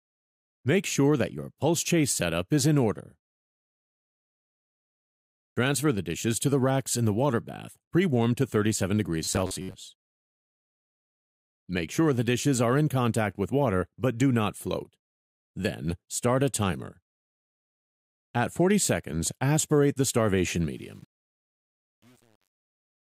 Make sure that your pulse chase setup is in order. Transfer the dishes to the racks in the water bath, pre-warmed to 37 degrees Celsius. Make sure the dishes are in contact with water but do not float. Then, start a timer. At 40 seconds, aspirate the starvation medium. Using a micropipette,